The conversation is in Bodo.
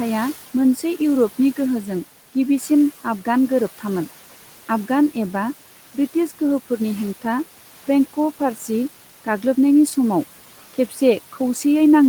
मोनसे इउरपनि गोहोजों गिबिसिन आफगान गोरोबथामोन, आफगान एबा ब्रिटिश गोहोफोरनि हेंथा फ्रेंक' फारसी गाग्लोबनायनि समाव खेबसे खौसेयै